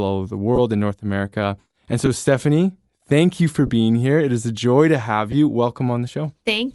all over the world in North America. And so, Stephanie, Thank you for being here. It is a joy to have you. Welcome on the show. Thank